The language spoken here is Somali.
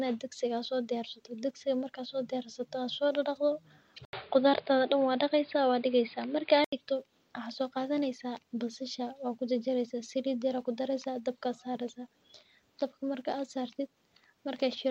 Digsi sidiyarsato sodadaqdo qudarta dan waa daqi, basasha kujarjar,i salid yar kudaresa. daabka saresa markay